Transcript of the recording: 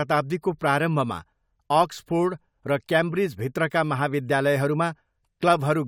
शताब्दीको प्रारम्भमा अक्सफोर्ड र क्याम्ब्रिज भित्रका महाविद्यालयहरूमा क्लबहरू